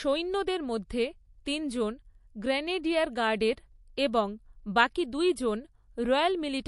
সৈন্যদের মধ্যে তিনজন গ্রেনেডিয়ার গার্ডের এবং বাকি দুইজন রয়্যাল মিলিটারি